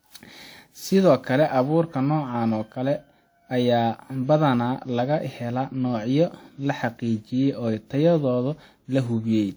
Sidoo kale, abuurka noocan oo kale ah ayaa badanaa laga helaa noocyo la xaqiijiyay oo tayadooda la hubiyay,